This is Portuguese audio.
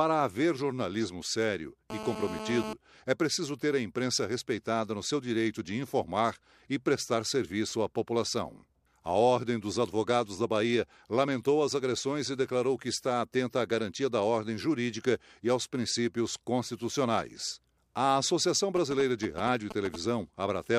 para haver jornalismo sério e comprometido, é preciso ter a imprensa respeitada no seu direito de informar e prestar serviço à população. A Ordem dos Advogados da Bahia lamentou as agressões e declarou que está atenta à garantia da ordem jurídica e aos princípios constitucionais. A Associação Brasileira de Rádio e Televisão, Abratel,